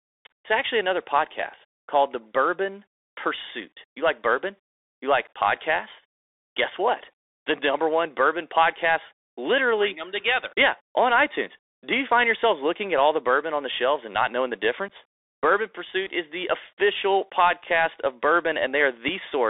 It's actually another podcast called The Bourbon Pursuit. You like bourbon? You like podcasts? Guess what? The number one bourbon podcast, literally. Bring them together. Yeah, on iTunes. Do you find yourselves looking at all the bourbon on the shelves and not knowing the difference? Bourbon Pursuit is the official podcast of bourbon, and they are the source